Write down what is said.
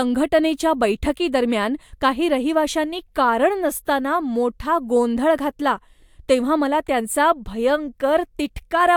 संघटनेच्या बैठकीदरम्यान काही रहिवाशांनी कारण नसताना मोठा गोंधळ घातला तेव्हा मला त्यांचा भयंकर तिटकारा